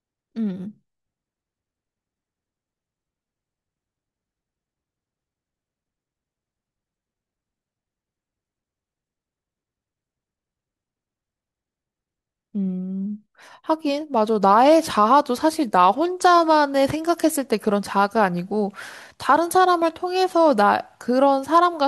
응. 음, 하긴, 맞아. 나의 자아도 사실 나 혼자만의 생각했을 때 그런 자아가 아니고, 다른 사람을 통해서 나, 그런 사람과